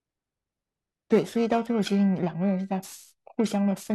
对，所以到最后，其实你两个人是在互相的分